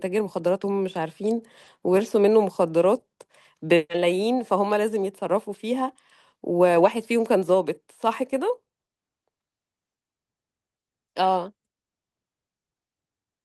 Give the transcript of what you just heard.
تاجر مخدرات هم مش عارفين ورثوا منه مخدرات بملايين فهم لازم يتصرفوا فيها وواحد فيهم كان ظابط صح كده اه